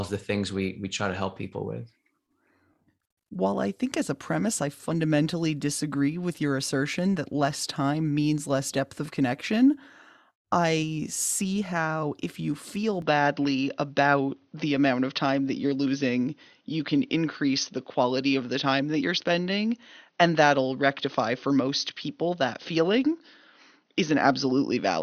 the things we we try to help people with while I think as a premise, I fundamentally disagree with your assertion that less time means less depth of connection. I see how if you feel badly about the amount of time that you're losing, you can increase the quality of the time that you're spending, and that'll rectify for most people that feeling is an absolutely valid